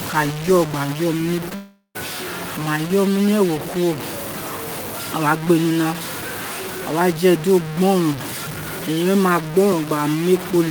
ka yo gba yo ni ino pot ama yo ni e̱wo kuro awa gbe ni una, awa jẹde gboron eyen we ma gboron gba mu ekpo